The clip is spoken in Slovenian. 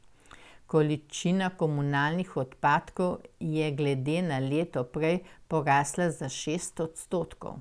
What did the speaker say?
Količina komunalnih odpadkov je glede na leto prej porasla za šest odstotkov.